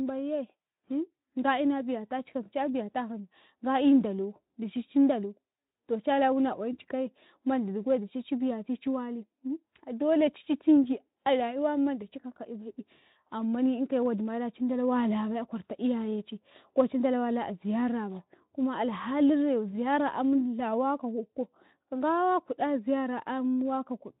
baiye chabiyata kaye nga i ndalo dici ci dalo to cala wuna oyim ci kaye mbandi dicai ci biyati ci wale dolaici dicai ci tingi arayuwa ayam menmandi dici cikaka eyibai eh ammani ekaye dicai ci dalo wala bai akwarta eyayeci bai eh ko cidalo walabai a ziyara bai eh kuma alhalin baya ka fadto nga ba kuda ziyara ayan wako kukkobai